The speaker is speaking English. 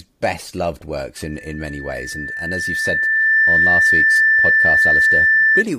best loved works in in many ways. And and as you've said on last week's podcast, Alister, really it